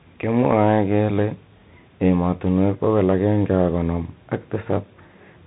Kemwaei kele emotonwek bokol agenge ak konom ak tisab